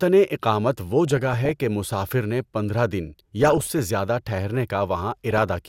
وطنِ اِقامت وہ جگہ ہے کہ مسافر نے پندرہ دن یا اس سے زیادہ ٹھہرنے کا وہاں ارادہ